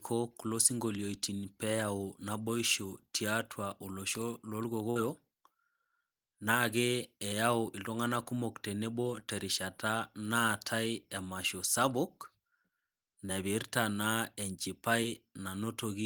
kulo sinkolioitin pee eyau naboishu, tiatua olosho loolkokoyo, naake eyau iltung'anak kumok tenebo te erishata naatai emasho sapuk, naipirta naa enchipai naa nainotoki